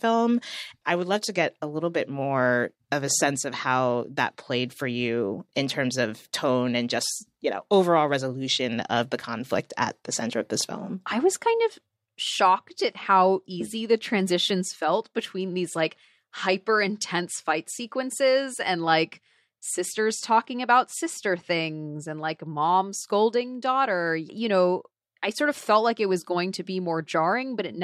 film. I would love to get a little bit more of a sense of how that played for you in terms of tone and just, you know, overall resolution of the conflict at the center of this film. I was kind of shocked at how easy the transitions felt between these like hyper intense fight sequences and like sisters talking about sister things and like mom scolding daughter. You know, I sort of felt like it was going to be more jarring, but it